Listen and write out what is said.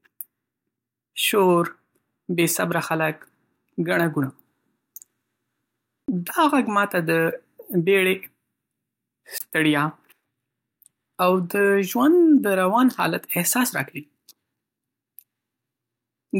شور، بې صبره خلک، ګڼه ګوڼه. دا غږ ما ته د بیړه، ستړیا، او د ژوند د روان حالت احساس راکوي.